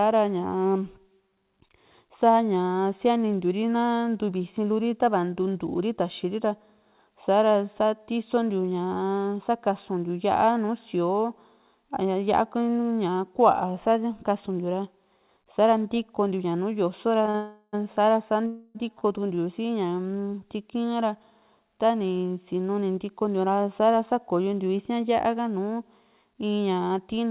sa´ra ña sa´ña sianintiu ri na ntu visilu ri tava ntu´u ntu´ri taxiri ra sa´ra sa tisontiu ña sakasuntiu yá´a nùù síoo ña yá´a ka ku´a sakasuntiu ra sa´ra ntikontiu ña nùù yosó ra sa´ra sa ntikotuntiu si ñaa-m tiki´n a ra tani sinu ni ntikontiu a ra sa´ra sákoyo ntiu isíaa´n ya´a ka nùù in ña